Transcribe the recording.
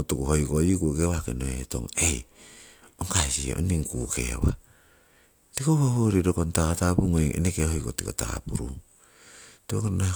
hoiki riku nawa'ko no'he tong onkai sihe on ningii kukewah, tiko hoyori rokon tatapu ngoying, impah hoiko tiko tapurung tihoko